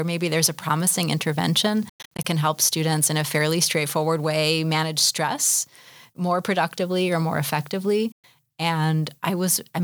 maybe there's a promising intervention that can help students in a fairly straightforward way manage stress more productively or more effectively. And I was, I